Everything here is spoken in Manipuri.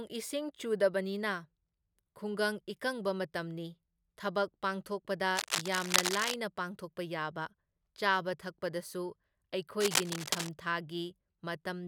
ꯏꯁꯤꯡ ꯆꯨꯗꯕꯅꯤꯅ ꯈꯨꯡꯒꯪ ꯏꯀꯪꯕ ꯃꯇꯝꯅꯤ, ꯊꯕꯛ ꯄꯥꯡꯊꯣꯛꯄꯗ ꯌꯥꯝꯅ ꯂꯥꯏꯅ ꯄꯥꯡꯊꯣꯛꯄ ꯌꯥꯕ, ꯆꯥꯕ ꯊꯛꯄꯗꯁꯨ ꯑꯩꯈꯣꯏꯒꯤ ꯅꯤꯡꯊꯝꯊꯥꯒꯤ ꯃꯇꯝꯗ